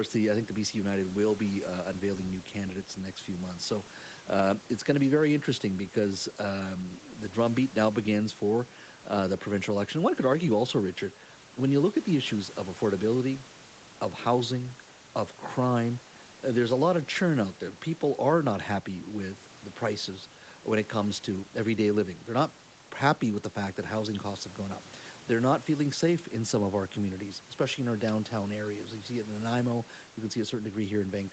the I think the BC United will be uh, unveiling new candidates in the next few months. So uh, it's going to be very interesting because um, the drumbeat now begins for uh, the provincial election. One could argue also, Richard, when you look at the issues of affordability, of housing, of crime, uh, there's a lot of churn out there. People are not happy with the prices when it comes to everyday living. They're not happy with the fact that housing costs have gone up. They're not feeling safe in some of our communities, especially in our downtown areas. You see it in Nanaimo, you can see a certain degree here in Vancouver